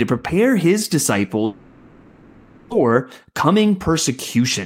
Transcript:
to prepare his disciples for coming persecution